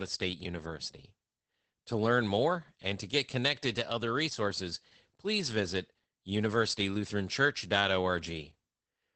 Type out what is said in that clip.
State University. To learn more and to get connected to other resources, please visit universitylutheranchurch.org.